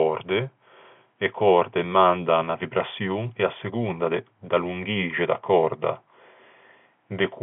còrde. E còrde mandan unna vibraçion. E à segonda de-da longhixe da còrda, de